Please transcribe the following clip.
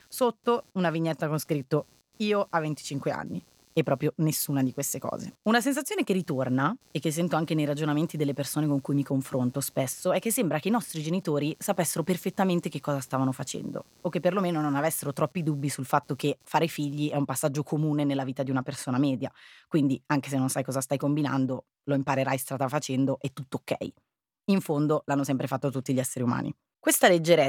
Sotto una vignetta con scritto Io a 25 anni e proprio nessuna di queste cose. Una sensazione che ritorna e che sento anche nei ragionamenti delle persone con cui mi confronto spesso è che sembra che i nostri genitori sapessero perfettamente che cosa stavano facendo o che perlomeno non avessero troppi dubbi sul fatto che fare figli è un passaggio comune nella vita di una persona media. Quindi anche se non sai cosa stai combinando, lo imparerai strada facendo e tutto ok. In fondo l'hanno sempre fatto tutti gli esseri umani. Questa leggerezza,